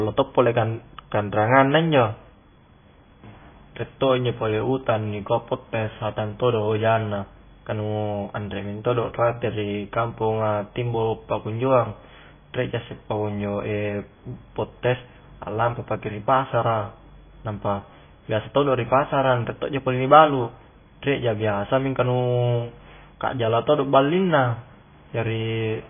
to pole kan-kanreangang na injo riek to injo pole utang ni kua petes hatang todo hojanna ka nu anre mentodo rate ri kamponga timbo pakunjoang riek ja isse pakunjo ee pettes aklampa paki ri pasara nampa biasa todo ri pasara anre to ja pole ni balu riek ja biasa mingka nu kajjala todo ballina, jari